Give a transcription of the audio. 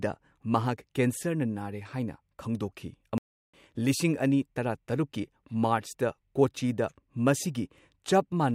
ꯃꯍꯥꯛ ꯀꯦꯟꯁꯔꯅ ꯅꯥꯔꯦ ꯍꯥꯏꯅ ꯈꯪꯗꯣꯛꯈꯤ ꯂꯤꯁꯤꯡ ꯑꯅꯤ ꯇꯔꯥꯇꯔꯨꯛꯀꯤ ꯃꯥꯔꯆꯇ ꯀꯣꯆꯤꯗ ꯃꯁꯤꯒꯤ ꯆꯞ